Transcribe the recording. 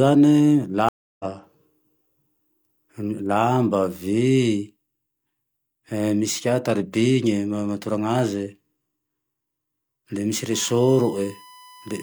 zane e, lamba, vy, misy ka taroby e torane aze e, le misy resôro e, le